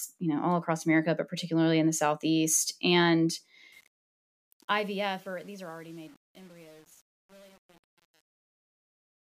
you know all across America, but particularly in the southeast and IVF or these are already made embryos really have been kind of at at the forefront,